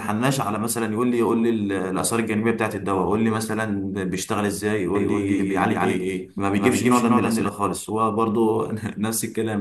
بيمتحناش على مثلا يقول لي يقول لي ال- الاثار الجانبيه بتاعت الدواء يقول لي مثلا بيشتغل ازاي يقول لي بيعالج ايه ما بيجيبش النوع ده من الأسئلة خالص هو برضو نفس الكلام